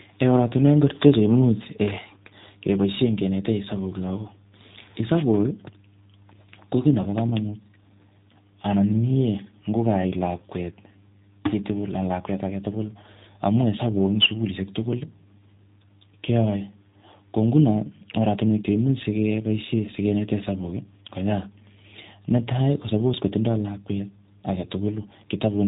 Oratunwek ngorcho cheimuch um keboisie kenete isabuk lagok. Isabuk, ko kiy nebo kamanut anan mie ngokaai lakwet chi tugul anan lakwet age tugul. Amu isabuk eng sukulishek tugul, keyae. Ko nguno, oratunwek cheimuch sikeboisie sikenete isabuk kochang. Netai, ko suppose kotindoi lakwet age tugulu kitbut